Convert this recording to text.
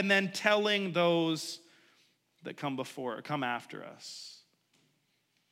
and then telling those that come before or come after us?